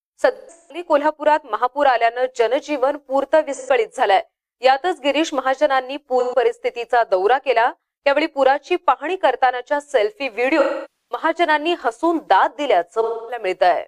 सध्या सांगली कोल्हापुरात महापूर आल्यानं जनजीवन पूर्त विस्कळीत झालंय यातच गिरीश महाजनांनी पूर परिस्थितीचा दौरा केला त्यावेळी पुराची पाहणी करतानाच्या सेल्फी व्हिडिओत महाजनांनी हसून दाद दिल्याचं मिळत आहे